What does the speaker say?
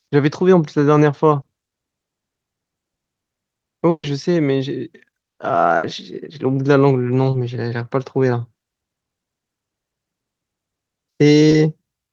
J'avais trouvé en plus la dernière fois. Oui, je sais, mais j'ai ah, j'ai j'ai le bout de la langue, le nom, mais j'arrive pas à le trouver là. Et